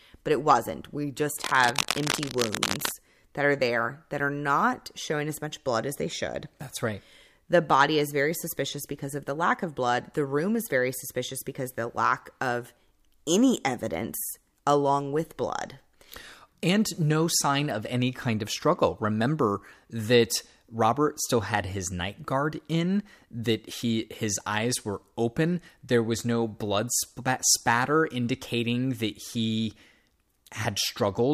but it wasn't. We just have empty wounds that are there that are not showing as much blood as they should. That's right. The body is very suspicious because of the lack of blood. The room is very suspicious because the lack of any evidence along with blood. And no sign of any kind of struggle. Remember that Robert still had his night guard in, that he his eyes were open. There was no blood spat- spatter indicating that he had struggled